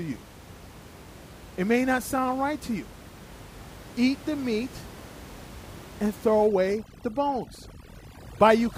you. It may not sound right to you. Eat the meat and throw away the bones. By you